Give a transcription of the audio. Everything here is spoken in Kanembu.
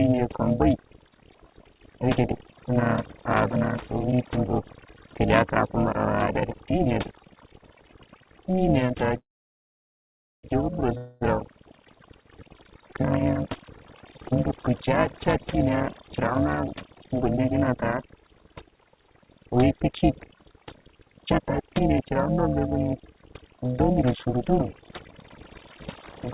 tiyinia komboyi ayi ngede kina a kina kowuyi gumbu kilia kiraku marawayid adi tiyinia do, tiyinia ta jowuro surawu, kinaya gumbu kutca ca tiyinia cirawuna gulcakina ta, wuyi biki ca ta tiyina cirawunun do bimi, ndandiro zurdu,